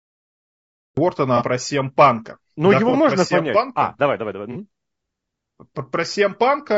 но Уортона, про CM Панка. Ну, так его вот, можно понять. Панка... А, давай, давай, давай. Про Сиам Панка,